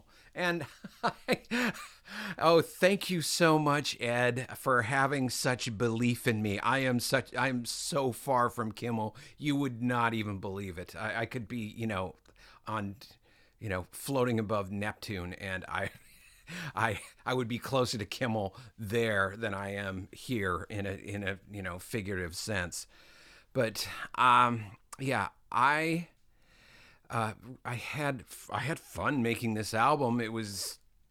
And I, oh, thank you so much, Ed, for having such belief in me. I am such, I'm so far from Kimmel. You would not even believe it. I, I could be, you know, on you know, floating above Neptune, and I I I would be closer to Kimmel there than I am here in a in a you know figurative sense. But um, yeah, I uh, I had I had fun making this album. It was